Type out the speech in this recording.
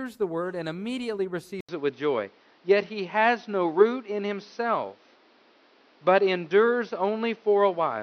the word and immediately receives it with joy. Yet he has no root in himself, but endures only for a while.